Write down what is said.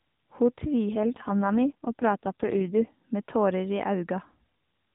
Ho tviheldt handa mi og prata på urdu, med tårer i auga.